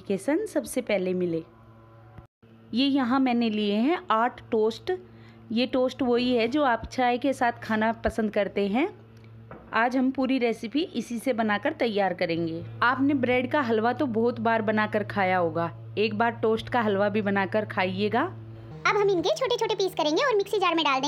notification सबसे पहले मिले ये यहाँ मैंने लिए हैं आठ टोस्ट ये टोस्ट वही है जो आप चाय के साथ खाना पसंद करते हैं आज हम पूरी रेसिपी इसी से बनाकर तैयार करेंगे आपने ब्रेड का हलवा तो बहुत बार बनाकर खाया होगा एक बार टोस्ट का हलवा भी बनाकर खाइएगा अब हम इनके छोटे छोटे पीस करेंगे और मिक्सी जार में डाल